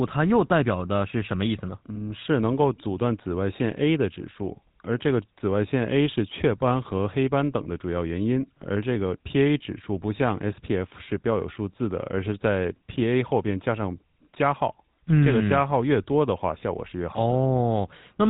它又代表的是什么意思呢？嗯，是能够阻断紫外线 A 的指数。而这个紫外线 A 是雀斑和黑斑等的主要原因，而这个 PA 指数不像 SPF 是标有数字的，而是在 PA 后边加上加号，这个加号越多的话，效果是越好。哦，那